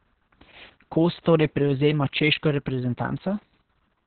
Kos torej prevzema češko reprezentanco?